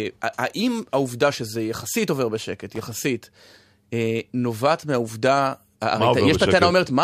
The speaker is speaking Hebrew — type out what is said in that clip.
האם העובדה שזה יחסית עובר בשקט, יחסית, uh, נובעת מהעובדה הרי יש את הטענה אומרת, מה